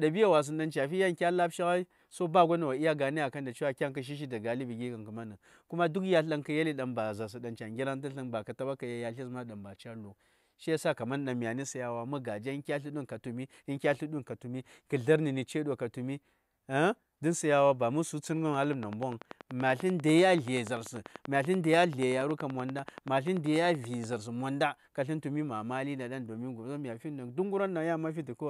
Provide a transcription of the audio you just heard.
ɗabia wasəŋ daŋ ca: fi yan kya la:bshi ŋal baya wo ɗya gane tu kə shishi daga a ləbi gon gən kə ma ni kuma duk yasl won daŋ za:rsə ca sləŋai ba ka taba ka yel yasles daŋ kaman ba ca lu:i shiya myan sayawa mə gase kya slə du:n ka sən tum kya dwun kə tumi, domin sayawa ba mə su tsəŋən a ləb namboŋ ma tsən ndai a gib yare monda ka sən tumi mai ndai ɠa dai domiŋ om duk ŋəndaŋ